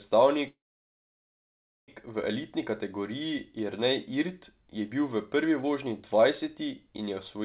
predstavnik v elitni kategoriji, Jernej Irt, je bil v prvi vožnji dvajseti in je osvojil